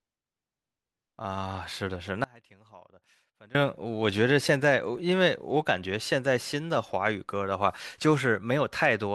啊，是的，是，那正我觉着现在，因为我感觉现在新的华语歌的话，就是没有太多